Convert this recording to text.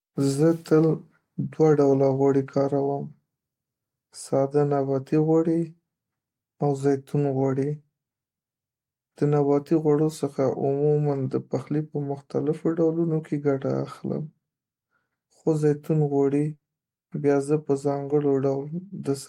زه تل دوه ډوله غوړي کاروم: ساده نباتي غوړي او زیتون غوړي. د نباتي غوړو څخه عموماً د پخلي په مختلفو ډولونو کې ګټه اخلم، خو زیتون غوړي بیا زه په ځانګړي ډول د